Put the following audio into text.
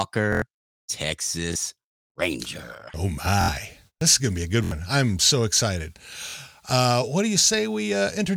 Walker, Texas Ranger. Oh my. This is going to be a good one. I'm so excited. Uh, what do you say we uh,